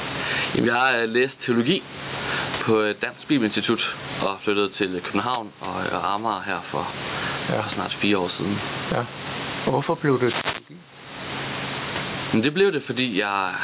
Jamen, jeg har øh, læst teologi på øh, Dansk Bibelinstitut og flyttede til København og, og Amager her for, ja. for snart fire år siden. Ja. Og hvorfor blev det teologi? Men det blev det, fordi jeg,